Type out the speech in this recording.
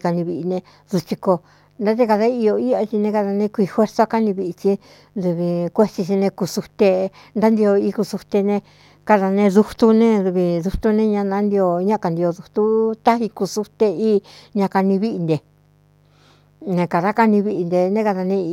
kani viꞌi ne dutsi ko ntá te kāda io íꞌa tsi ne kada neé kuii fuerso káni vitsí dɨvi kuétsī si né kusute ntántio iku sute ne kada nee dutu ne dvi dutu ne ña nantio ñá kantio dutu tá iku sute í ña kani víꞌi nté ne kādá kani viꞌi nte né kada nee